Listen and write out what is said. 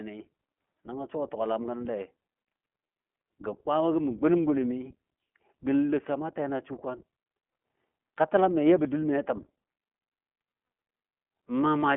nənɨ nəngɔ a suwa tukalam gənɔle gɔ kwama mən gunəm gunəmɨ lo samɔ tena su kwan, katəlamɨ a yabɔ dul mɨ a təm, m maa